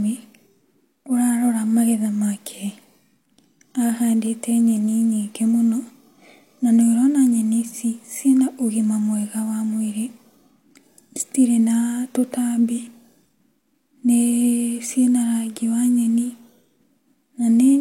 ũrarora magetha make, ahandĩte nyeni nyingĩ mũno na nĩũrona nyeni ici ciĩna ũgima mwega wa mwĩrĩ, citirĩ na tũtambi, ciĩna rangi wa nyeni na nĩ